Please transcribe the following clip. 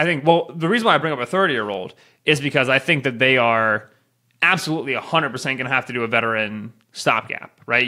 think well the reason why I bring up a 30 year old is because I think that they are absolutely 100% going to have to do a veteran stopgap, right?